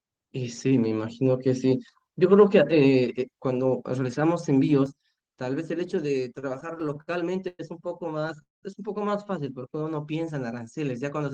Y sí, me imagino que sí. Yo creo que eh, eh, cuando realizamos envíos, tal vez el hecho de trabajar localmente es un poco más, es un poco más fácil porque uno no piensa en aranceles. Ya cuando hacemos envíos